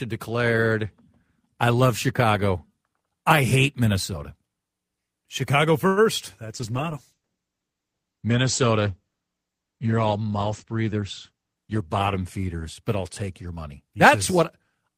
declared, I love Chicago. I hate Minnesota. Chicago first. That's his motto. Minnesota, you're all mouth breathers, you're bottom feeders, but I'll take your money. He That's says, what